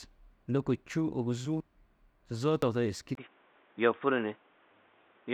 lôko čû, ôguzuu, tuzoo tohudo êski di yopuru ni